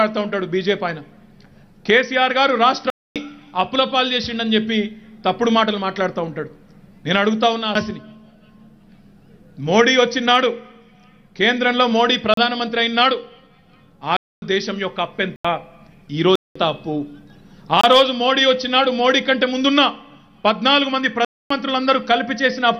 మాట్లాడుతూ ఉంటాడు బీజేపీ ఆయన కేసీఆర్ గారు రాష్ట్రాన్ని అప్పుల పాలు చేసిండని చెప్పి తప్పుడు మాటలు మాట్లాడుతూ ఉంటాడు నేను అడుగుతా ఉన్న ఆశని మోడీ వచ్చినాడు కేంద్రంలో మోడీ ప్రధానమంత్రి అయినాడు ఆ దేశం యొక్క అప్పెంత ఈరోజు ఎంత అప్పు ఆ రోజు మోడీ వచ్చినాడు మోడీ కంటే ముందున్న పద్నాలుగు మంది ప్రధానమంత్రులందరూ కలిపి చేసిన